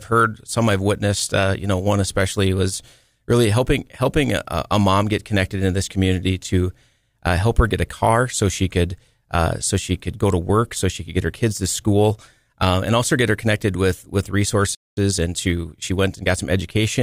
heard, some I've witnessed. Uh, you know, one especially was really helping helping a, a mom get connected in this community to uh, help her get a car so she could uh, so she could go to work, so she could get her kids to school. Um, and also get her connected with with resources. And to she went and got some education,